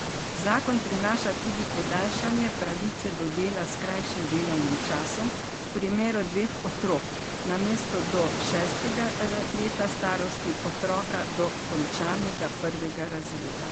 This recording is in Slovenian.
Zakon prinaša tudi podaljšanje pravice do dela s krajšim delovnim časom v primeru dveh otrok, namesto do šestega leta starosti otroka do končanega prvega razreda.